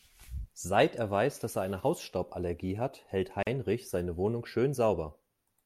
Seit er weiß, dass er eine Hausstauballergie hat, hält Heinrich seine Wohnung schön sauber.